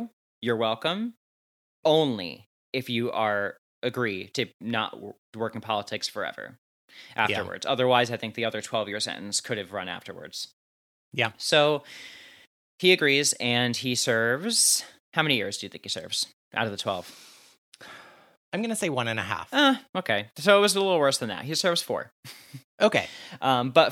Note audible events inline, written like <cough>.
You're welcome. Only if you are agree to not work in politics forever afterwards. Yeah. Otherwise, I think the other 12-year sentence could have run afterwards. Yeah. So he agrees and he serves how many years do you think he serves out of the 12? I'm going to say one and a half. Uh, okay. So it was a little worse than that. He serves four. <laughs> okay. Um, but